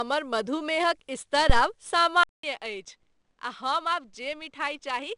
हमर मधुमेहक स्तर आब सामान्य अछि आ हम आब जे मिठाई चाही